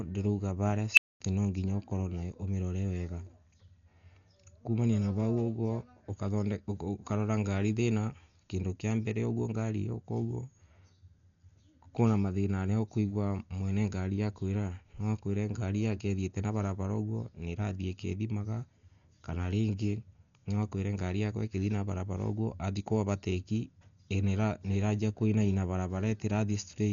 ndirauga varia safety nwanginya ukurwe nayo, umirore wega, kumania na vau uguo ukarora ngari thin kindo kiambere oguo ngari yoka oguo okana mathina aria okoigua mwene ngari akwira, nwa akwire ngari yake ithiete na varavara oguo niirathie ikithimaga kana rangay nwaakwire ngari yakwa ikithie na varavara ogue athie kuovertaki aniiragia kuinaina varavara itirathia straighti.